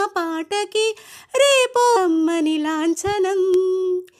పాటకి రేపో కమ్మని లాంఛనం